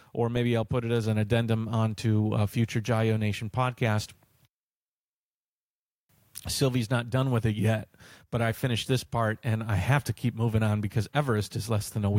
or maybe I'll put it as an addendum onto a uh, future Jayoe Nation podcast. Sylvie's not done with it yet, but I finished this part and I have to keep moving on because Everest is less than a